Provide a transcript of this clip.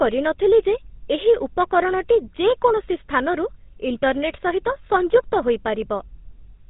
କରି ନଥିଲି ଯେ ଏହି ଉପକରଣଟି ଯେକୌଣସି ସ୍ଥାନରୁ ଇଣ୍ଟର୍ନେଟ୍ ସହିତ ସଂଯୁକ୍ତ ହୋଇପାରିବ।